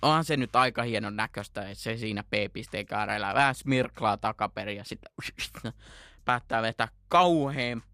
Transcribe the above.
onhan se nyt aika hienon näköistä, että se siinä p-pisteen kaarella vähän smirklaa takaperin ja sitten päättää vetää kauheen